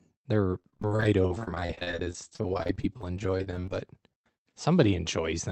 They're right over my head as to why people enjoy them, but Somebody enjoys